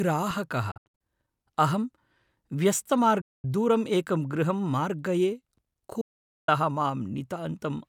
ग्राहकः अहं व्यस्तमार्गात् दूरम् एकं गृहम् मार्गये कोलाहलः मां नितान्तम्